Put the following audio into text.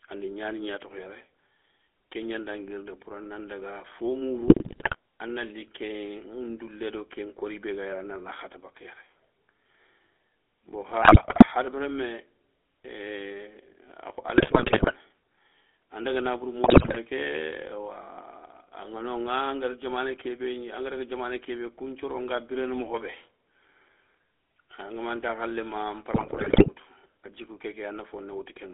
anda gnani gna tokho yéré, ké gnada nguirindi poura nan daga fo mourou, ana li ke ndoulédo ke nkori bé ga yéré anala khata baka yéré. Bon kha hadama rémé a léssmanté gnani, an daga nabourou mouri rékhé awa aŋa noŋa angada diamané kébé gni anga daga diamané kébé kou nthioro nga biréné mokho bé. Angama ntakhaléma, nparaporéyé ŋoutou a djikou kéké a na foné woutou kéŋa,